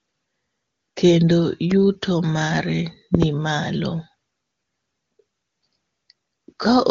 kendo yuto mare ni malo. Ka